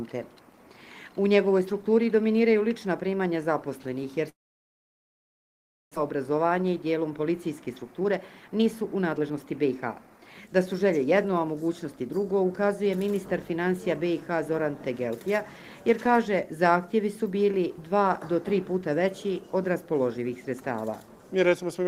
pamte. U njegovoj strukturi dominiraju lična primanja zaposlenih, jer obrazovanje i dijelom policijske strukture nisu u nadležnosti BiH. Da su želje jedno, a mogućnosti drugo, ukazuje ministar financija BiH Zoran Tegeltija, jer kaže zahtjevi su bili dva do tri puta veći od raspoloživih sredstava. Mi recimo smo